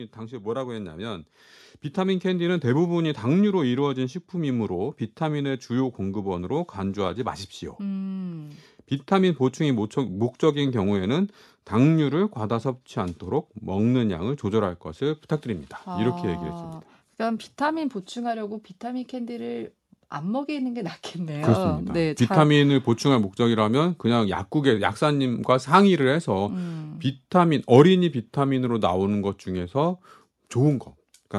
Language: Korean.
당시에 뭐라고 했냐면 비타민 캔디는 대부분이 당류로 이루어진 식품이므로 비타민의 주요 공급원으로 간주하지 마십시오. 음. 비타민 보충이 목적인 경우에는 당류를 과다 섭취 않도록 먹는 양을 조절할 것을 부탁드립니다. 이렇게 얘기했습니다. 아. 그럼 비타민 보충하려고 비타민 캔디를 안 먹이는 게 낫겠네요. 그렇습니다. 네, 비타민을 보충할 목적이라면 그냥 약국에 약사님과 상의를 해서 음. 비타민 어린이 비타민으로 나오는 것 중에서 좋은 거.